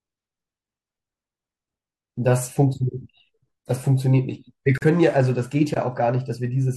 Das funktioniert, nicht. das funktioniert nicht. Wir können ja, also das geht ja auch gar nicht, dass wir dieses